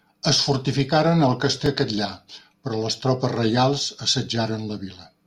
Es fortificaren al castell de Catllar però les tropes reials assetjaren la vila.